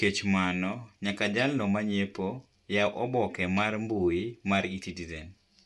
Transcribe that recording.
mano nyaka jal no manyiepo nyaka yaw oboke mar mbuyi mar e-citizen.